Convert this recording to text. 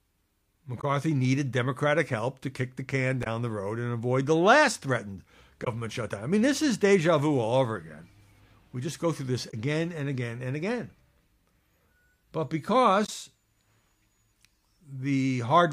McCarthy needed Democratic help to kick the can down the road and avoid the last threatened government shutdown. I mean, this is deja vu all over again. We just go through this again and again and again. But because the hard